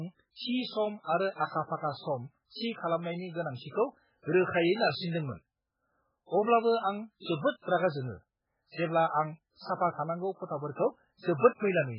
थि-सम आरो आखा-फाखा सम थि खालामनायनि गोनांथिखौ रोखायै नारसिनदोंमोन, अब्लाबो आं जोबोद रागा जोङो, जेब्ला आं साफा थानांगौ खथाफोरखौ जोबोद मैला